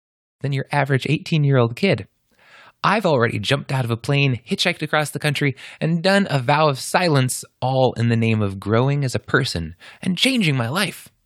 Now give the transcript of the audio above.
different than your average 18 year old kid. I've already jumped out of a plane, hitchhiked across the country, and done a vow of silence, all in the name of growing as a person and changing my life.